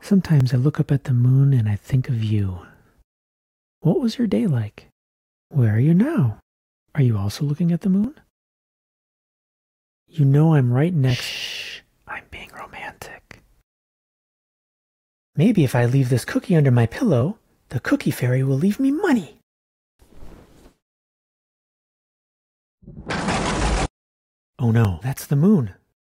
Sometimes I look up at the moon and I think of you. What was your day like? Where are you now? Are you also looking at the moon? You know I'm right next. Shh, I'm being romantic. Maybe if I leave this cookie under my pillow, the cookie fairy will leave me money. Oh no, that's the moon.